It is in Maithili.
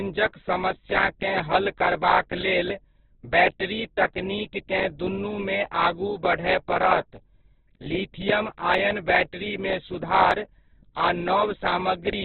रेंजक समस्याकेँ हल करबाक लेल बैटरी तकनीककेँ दुनूमे आगू बढ़य पड़त, लिथियम आयन बैटरीमे सुधार आ नव सामग्री